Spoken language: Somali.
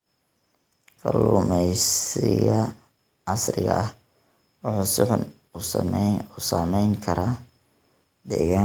Kalluumeysiga casriga ah wuxuu si xun u saameyn karaa nidaamka deegaanka